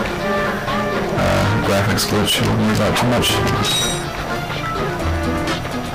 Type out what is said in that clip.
uh, graphics glitch. I wouldn't worry about too much.